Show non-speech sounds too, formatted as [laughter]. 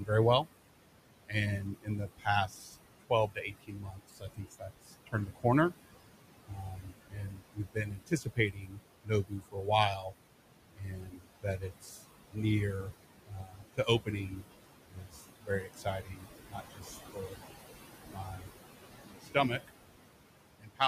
very well. And in the past 12 to 18 months, I think that's turned the corner. Um, and we've been anticipating Nobu for a while, and that it's near uh, to opening is very exciting, not just for my stomach [laughs] and